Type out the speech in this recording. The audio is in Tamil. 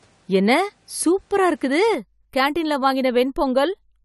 என்ன, சூப்பரா இருக்குது கேன்டீன்ல வாங்கின வெண்பொங்கல்.